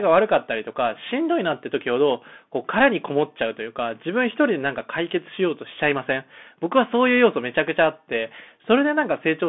が悪かったりとか、しんどいなって時ほど、こう殻にこもっちゃうというか、自分一人でなんか解決しようとしちゃいません僕はそういう要素めちゃくちゃあって、それでなんか成長